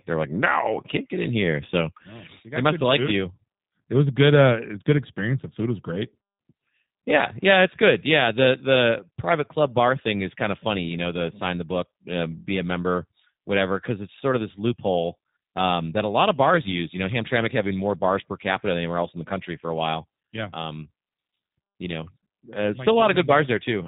they're like, no, can't get in here. So no, they must have liked you. It was a good uh good experience. The food was great. Yeah, yeah, it's good. Yeah, the the private club bar thing is kind of funny. You know, the sign the book, um, be a member, whatever, because it's sort of this loophole um, that a lot of bars use. You know, Hamtramck having more bars per capita than anywhere else in the country for a while. Yeah. Um, you know, uh, still a lot of good bars there too.